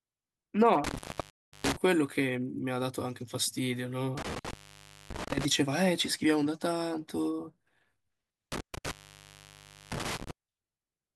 No, quello che mi ha dato anche fastidio, no? diceva, eh, ci scriviamo da tanto.